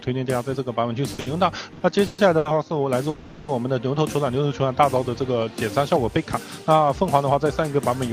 推荐大家在这个版本去使用它。那接下来的话是我来自我们的牛头酋长，牛头酋长大招的这个减伤效果被卡。那凤凰的话在上一个版本